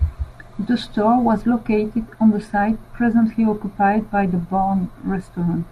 The store was located on the site presently occupied by the Barn Restaurant.